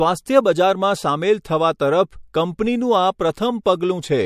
સ્વાસ્થ્ય બજારમાં સામેલ થવા તરફ કંપનીનું આ પ્રથમ પગલું છે.